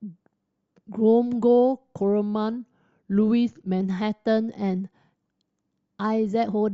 Dromgold Coleman Louis Mountbatten and Isadhora